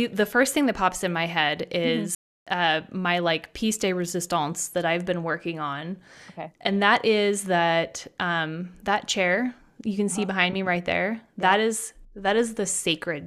the first thing that pops in my head mm-hmm. is mm-hmm. uh, my like piece de resistance that I've been working on, okay. and that is that um, that chair you can see oh. behind me right there. Yeah. That is that is the sacred